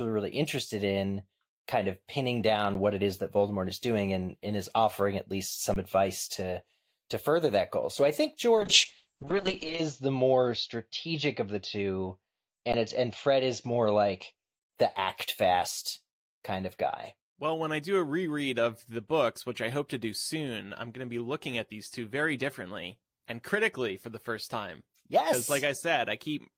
really interested in kind of pinning down what it is that Voldemort is doing and and is offering at least some advice to to further that goal. So I think George really is the more strategic of the two and it's and Fred is more like the act fast kind of guy. Well, when I do a reread of the books, which I hope to do soon, I'm going to be looking at these two very differently and critically for the first time. Yes. Because, like I said, I keep